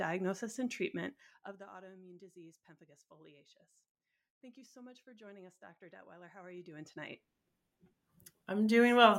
diagnosis and treatment of the autoimmune disease pemphigus foliaceus. Thank you so much for joining us, Dr. Detwiler. How are you doing tonight? I'm doing well.